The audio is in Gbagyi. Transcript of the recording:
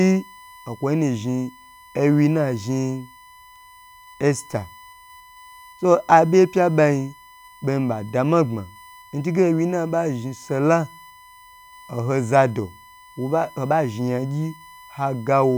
okwonu zhi owyi na zhni easter so aboye pye bayi ben badama gbma ntige nwe naba zhni salah oho zado hoba zhni nygyi ha ga wo